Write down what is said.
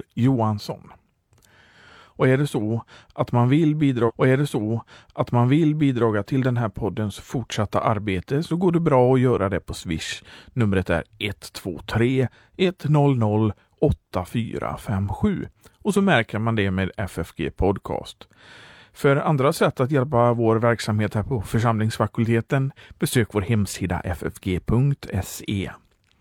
Johansson. Och är det så att man vill bidra till den här poddens fortsatta arbete så går det bra att göra det på Swish. Numret är 123 100 8457 och så märker man det med FFG Podcast. För andra sätt att hjälpa vår verksamhet här på församlingsfakulteten besök vår hemsida ffg.se.